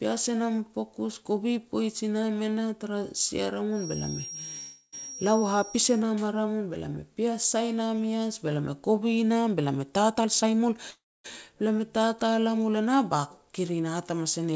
pias e nam u pukus, kovi poij i nam e nah tara sia ramun be lam e la hapis e nam a ramun, be lam e pias sai nam ias be lam e kovi nam be lam e tatal sai mul, be lam e tatal a mul e nah ba kirin hat hamas e ne